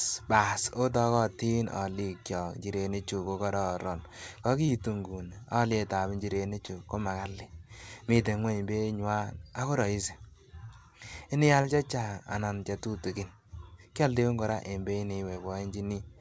paas! otokotin olikyok njirenik chuu kokorokon kokiitu inguni oliet ab ingirenii chuu komakalii miten ngueny bei nywan ako roisi, iniial chechang anan chetutukin kioldeun koraa en beit ne iboiboenchinii